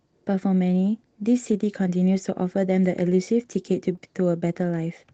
but for many this city continues to offer them the elusive ticket to a better life